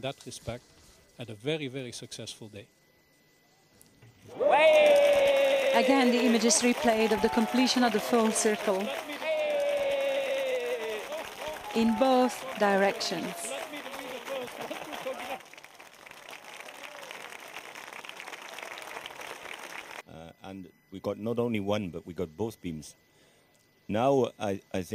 that respect at a very, very successful day. Again, the is replayed of the completion of the full circle in both directions. Uh, and we got not only one, but we got both beams now I, I think